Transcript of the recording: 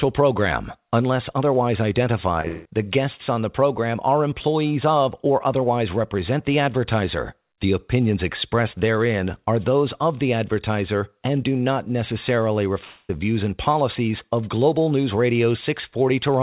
program. Unless otherwise identified, the guests on the program are employees of or otherwise represent the advertiser. The opinions expressed therein are those of the advertiser and do not necessarily reflect the views and policies of Global News Radio 640